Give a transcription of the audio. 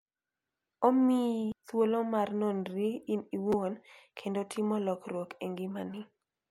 Omiyi thuolo mar nonri in iwuon, kendo timo lokruok e ngimani.